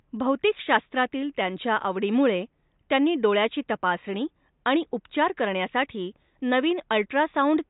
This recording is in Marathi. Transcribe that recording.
भौतिकशास्त्रातील त्यांच्या आवडीमुळे त्यांनी डोळ्याची तपासणी आणि उपचार करण्यासाठी नवीन अल्ट्रासाऊंड